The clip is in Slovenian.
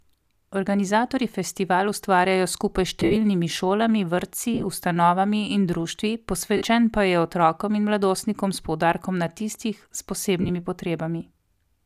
Organizatorji festival ustvarjajo skupaj s številnimi šolami, vrtci, ustanovami in društvi, posvečen pa je otrokom in mladostnikom s poudarkom na tistih, s posebnimi potrebami.